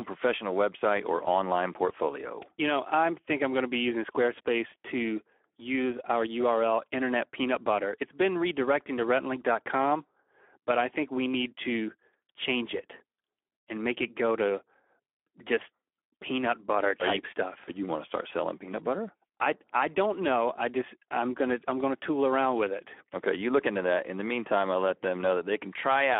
professional website or online portfolio. You know, I think I'm going to be using Squarespace to use our URL, Internet Peanut Butter. It's been redirecting to rhettandlink.com, but I think we need to change it and make it go to just peanut butter type you, stuff. You want to start selling peanut butter? I I don't know. I just I'm gonna I'm gonna tool around with it. Okay, you look into that. In the meantime, I'll let them know that they can try